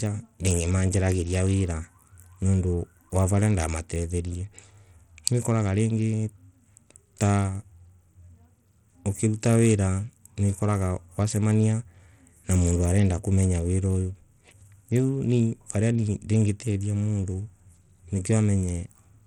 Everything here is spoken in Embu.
njaa nimanjaragoria wera nondo wav aria ndamatethirie, riu okaga ringi ta, riu okaga ringi ta, ukiruta wira usemanagi na mondo urenda komenya wira uyu riu ni varia ndangatethia mondo niguo amenya